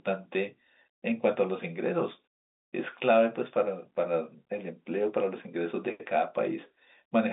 importante en cuanto a los ingresos. Es clave, pues, para, para el empleo, para los ingresos de cada país, manejar